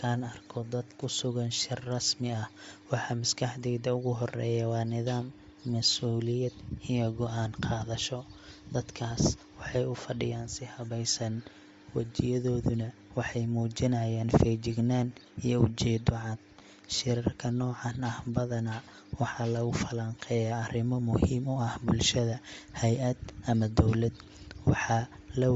arko dad ku sugan shir rasmi ah, waxa maskaxdayda ugu horreeya waa nidaam, mas’uuliyad iyo go’aan qaadasho. Dadkaas waxay u fadhiyaan si habeysan, wajiyadooduna waxay muujinayaan feejignaan iyo ujeedo cad. Shirarka noocan ah badanaa waxaa lagu falanqeeyaa arrimo muhiim u ah bulshada, hay’ad, ama dowlad. Waxaa la